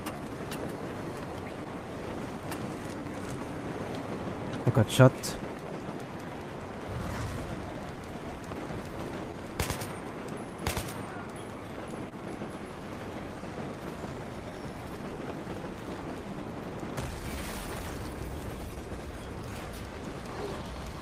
I got shot.